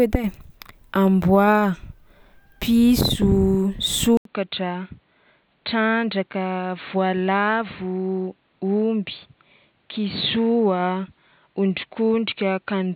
edy ai: amboa, piso, sokatra, trandraka, voalavo, omby, kisoa, ondrikondrika,